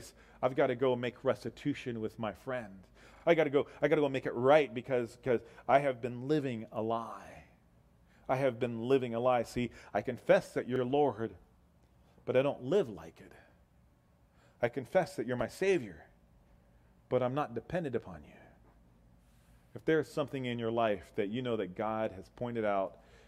I've got to go make restitution with my friend. I got to go, I got to go make it right because, because I have been living a lie. I have been living a lie. See, I confess that you're Lord, but I don't live like it. I confess that you're my Savior, but I'm not dependent upon you. If there's something in your life that you know that God has pointed out,